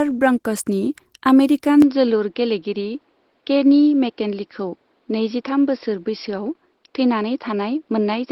ब्रंक'सनि American जोलुर गेलेगिरि केनी मेकिन्लेखौ नैजिथाम बोसोर बोसोयाव थैनानै थानाय मोननाय